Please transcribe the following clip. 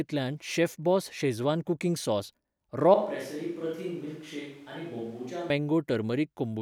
वळेरेंतल्यान Chefboss schezwan cooking sauce , Raw Pressery प्रथिन milkshake आनी बोंबुचा मॅंगो टर्मरीक कोंबुचा